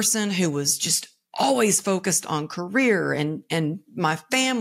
person who was just always focused on career and and my family